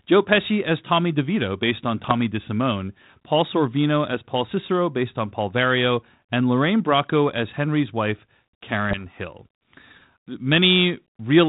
Joe Pesci as Tommy DeVito, based on Tommy DeSimone, Paul Sorvino as Paul Cicero, based on Paul Vario, and Lorraine Bracco as Henry's wife, Karen Hill. Many real